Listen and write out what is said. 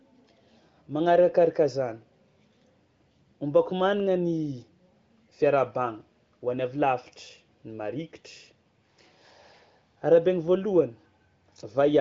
Magnarakaraka zany, ombako managna ny fiarahabagna ho an'ny avy lavitra, ny marikitry; arahabaina voalohany vaiavy